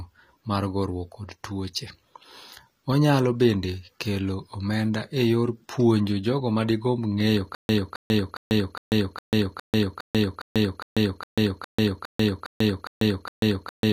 mar gorruok kod tuoche. Onyalo bende kelo omenda e yor puonjo jogo madigomb ng'eyo